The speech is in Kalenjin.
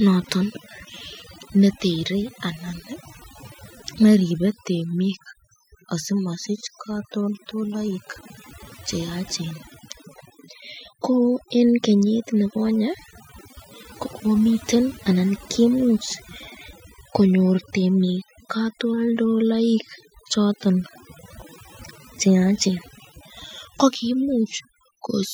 noton netere anan neribe temik asimasich katoltolaik cheyachen, ko eng kenyit nikonye kokomiten anan koimuch , konyor temik katoltolaik choton cheyachen, ko koimuch